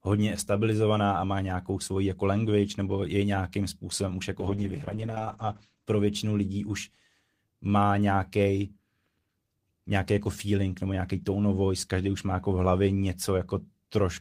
hodně stabilizovaná a má nějakou svoji jako language nebo je nějakým způsobem už jako hodně vyhraněná a pro většinu lidí už má nějaký nějaký jako feeling nebo nějaký tone of voice, každý už má jako v hlavě něco jako trošku,